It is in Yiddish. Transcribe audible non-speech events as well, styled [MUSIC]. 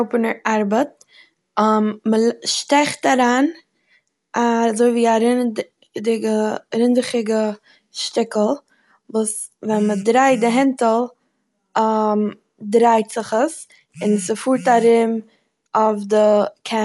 אופענער ארבעט, [HESITATION] מ'לי- מ'שטעכט אריין אזוי ווי א רינעדיגע- רונדעכיגע שטיקל וואס ווען [NOISE] מ'דרייט די הענטל [HESITATION] דרייט זיך עס [NOISE] און ס'פארט ארום אויף די קען